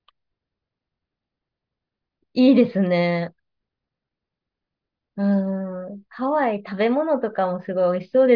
いいですね。うん。ハワイ食べ物とかもすごい美味しそうで